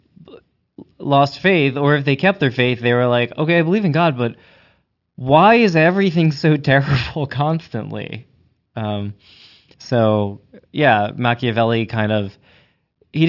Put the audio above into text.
lost faith, or if they kept their faith, they were like, okay, I believe in God, but why is everything so terrible constantly? Um, so, yeah, Machiavelli kind of he